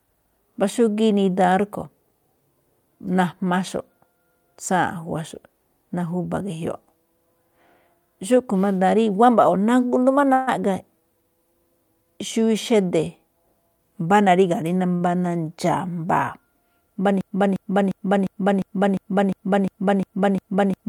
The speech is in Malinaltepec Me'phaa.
mbá xúgíí inii daan rúꞌkhue̱n, najmaxo̱ꞌ tsáanꞌ juwaxo̱ꞌ ná júba̱ ge̱jioꞌ. Xúꞌkhue̱n máꞌ daan rí iwa̱á mba̱ꞌo̱ nandoo máꞌ naꞌga̱, xubiuu xede̱, mbá ńa naríga̱ mbá ná ndxa̱a̱ mba̱a̱,